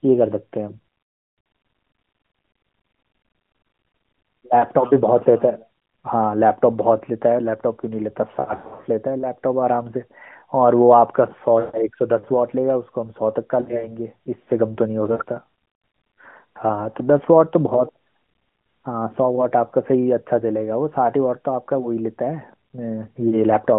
ये कर सकते हैं हम लैपटॉप भी काम बहुत हाँ लेता है हाँ लैपटॉप बहुत लेता है लैपटॉप क्यों नहीं लेता साठ वॉट लेता है लैपटॉप आराम से और वो आपका सौ एक सौ दस वॉट लेगा उसको हम सौ तक का ले आएंगे इससे कम तो नहीं हो सकता हाँ तो दस वॉट तो बहुत हाँ सौ वॉट आपका सही अच्छा चलेगा वो साठ वॉट तो आपका वही लेता है अ, ये लैपटॉप